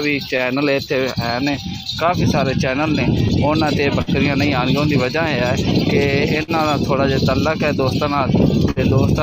भी चैनल इतने है ने काफ़ी सारे चैनल ने उन्होंने बकरियां नहीं आनगे उनकी वजह यह है कि इन्हों थोड़ा जो तलक है दोस्तों दोस्तों